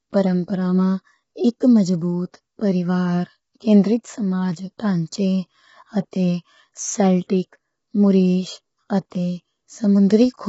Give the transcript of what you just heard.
پرمپراواں، اک مضبوط پریوار-کینڈرِت سماج ٹانچے اتے سیلٹک، مورِش اتے سمندری